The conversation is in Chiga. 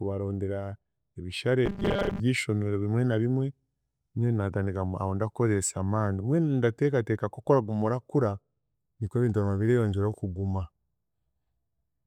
kubarondera ebishare bya by'ishomero bimwe na bimwe mbwenu naatandika aho ndakoresa amaani. Mbwenu ndateekateeka nk'oku oraguma orakura, nikwe ebintu biraguma bireeyongyeraho kuguma,